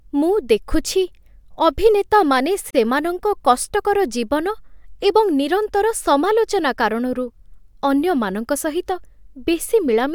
ମୁଁ ଦେଖୁଛି ଅଭିନେତାମାନେ ସେମାନଙ୍କ କଷ୍ଟକର ଜୀବନ ଏବଂ ନିରନ୍ତର ସମାଲୋଚନା କାରଣରୁ ଅନ୍ୟମାନଙ୍କ ସହିତ ବେଶୀ